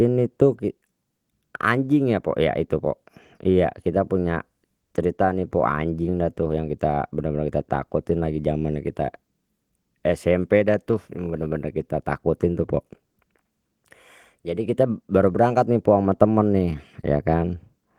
itu anjing ya pok ya itu pok iya kita punya cerita nih pok anjing dah tu yang kita benar benar kita takutin lagi zaman kita SMP dah tu benar benar kita takutin tuh pok, jadi kita baru berangkat nih pok ama temen nih ya kan,